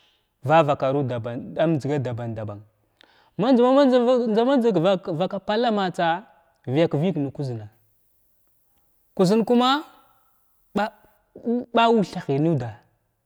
vavakaru dban am njzga daban daban ma njzamatsəg ma njzama njzəg vak palla ammatsa vəyak vəg na kuzzən kuzzən kuma ɓa ɓa wəthegh nuda.